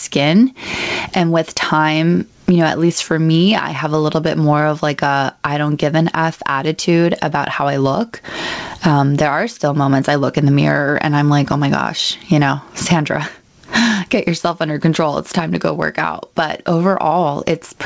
skin. And with time, you know, at least for me, I have a little bit more of like a I don't give an F attitude about how I look. Um, there are still moments I look in the mirror and I'm like, oh my gosh, you know, Sandra, get yourself under control. It's time to go work out. But overall, it's